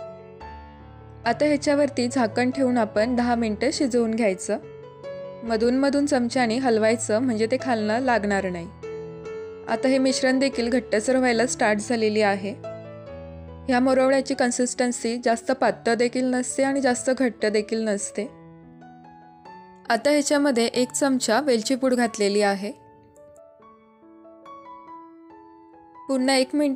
आता ह्याच्यावरती झाकण ठेवून आपण दहा मिनटं शिजवून घ्यायचं मधूनमधून चमच्याने हलवायचं म्हणजे ते खालणं लागणार नाही आता हे मिश्रण देखील घट्टसर व्हायला स्टार्ट झालेली आहे ह्या मोरवळ्याची कन्सिस्टन्सी जास्त पातळ देखील नसते आणि जास्त घट्ट देखील नसते आता ह्याच्यामध्ये एक चमचा वेलची पूड घातलेली आहे पुन्हा एक मिनटं